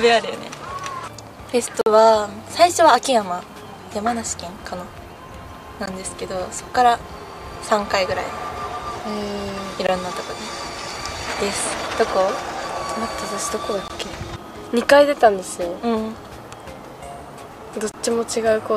壁あるよねベストは最初は秋山山梨県かななんですけどそこから3回ぐらいいろんなとこでですどこ待って私どこだっけ2回出たんですよ、うん、どっちも違うコ